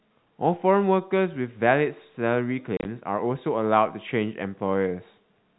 all foreign workers with valid salary claims are also allowed to change employers